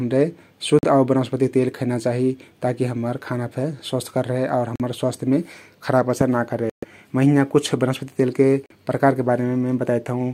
हम्रे शुद्ध आउ बनस्पती तेल खैना चाहि ता कि हम्मर खाना फे स्वस्थकर रहे हम्मर स्वास्थ्यमे खराब असर ना करे । मै हिंया कुछ बनास्पती तेलके प्रकारके बारेमे मै बताइत हउँ